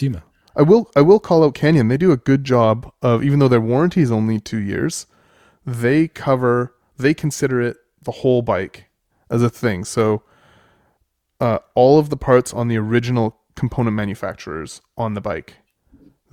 consumer. I will I will call out Canyon. They do a good job of even though their warranty is only two years, they cover they consider it the whole bike as a thing. So uh, all of the parts on the original component manufacturers on the bike